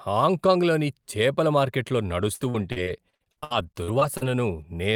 హాంకాంగ్లోని చేపల మార్కెట్ లో నడుస్తూ ఉంటె ఆ దుర్వాసనను నేను